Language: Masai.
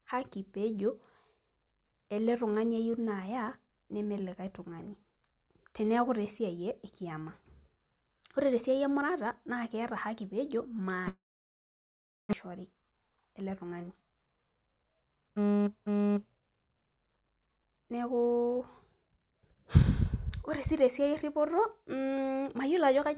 haki najo ele tungani ayieu naya ime likae tungani teneeku taa esiai ekiyama, ore tesiai emurata keeta haki pee ejo maishori, ele tungani neeku ore sii tesiai eripoto